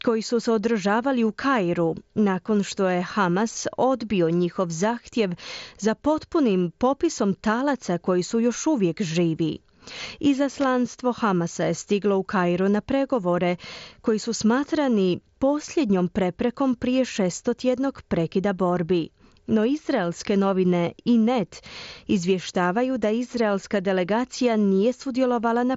koji su se održavali u Kairu nakon što je Hamas odbio njihov zahtjev za potpunim popisom talaca koji su još uvijek živi. Izaslanstvo Hamasa je stiglo u Kairu na pregovore koji su smatrani posljednjom preprekom prije šestotjednog prekida borbi. No izraelske novine i net izvještavaju da izraelska delegacija nije sudjelovala na